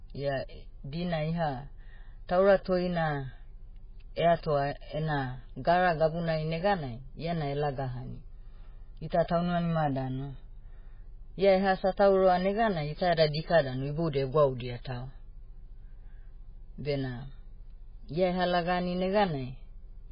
Ia- dina iha, taura toina, eatoa ena, gara gabunai neganai, iana elaga hani. Ita taunimanima danu, ia eha satauroa neganai ita eda dika danu iboudiai egwaudia tao. Bena, ia eha lagani neganai,